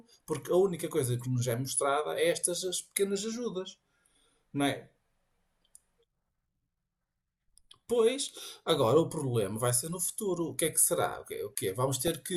porque a única coisa que nos é mostrada é estas as pequenas ajudas, não é? Pois, agora o problema vai ser no futuro. O que é que será? O que é? O que é? Vamos ter